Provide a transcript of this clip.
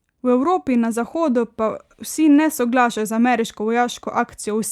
V Evropi in na Zahodu pa vsi ne soglašajo z ameriško vojaško akcijo v